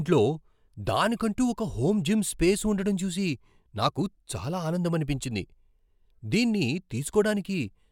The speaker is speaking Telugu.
ఇంట్లో దానికంటూ ఒక హోం జిమ్ స్పేస్ ఉండటం చూసి నాకు చాలా ఆనందమనిపించింది. దీన్ని తీసుకోడానికి